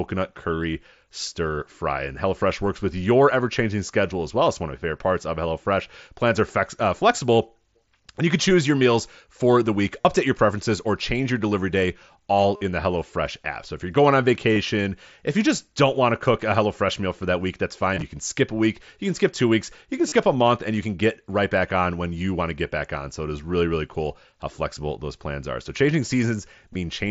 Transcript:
coconut curry stir fry. And HelloFresh works with your ever changing schedule as well. It's one of my favorite parts of HelloFresh. Plans are fex- uh, flexible. And you can choose your meals for the week, update your preferences, or change your delivery day all in the HelloFresh app. So if you're going on vacation, if you just don't want to cook a HelloFresh meal for that week, that's fine. You can skip a week, you can skip two weeks, you can skip a month, and you can get right back on when you want to get back on. So it is really, really cool how flexible those plans are. So changing seasons mean changing